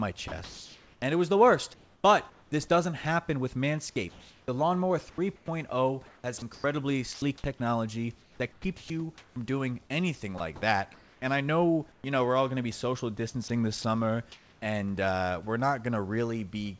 my chest, and it was the worst. But this doesn't happen with Manscaped. The Lawnmower 3.0 has incredibly sleek technology that keeps you from doing anything like that. And I know, you know, we're all going to be social distancing this summer and uh, we're not going to really be